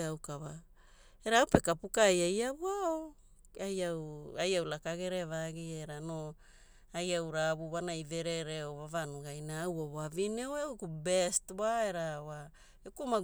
waveaukava era au pe kapukaai aiau ao, ai au ai au laka gerevagi era no ai au ravu wanai verere o wavanugai na au wa wavavine wa au geku best wa era wa geku